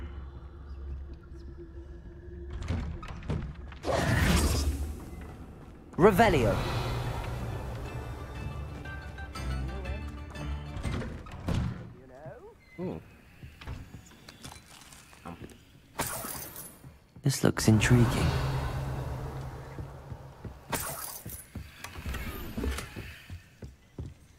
Revelio. Hmm. This looks intriguing.